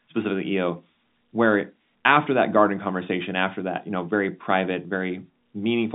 specifically Eo, where after that garden conversation, after that, you know, very private, very meaningful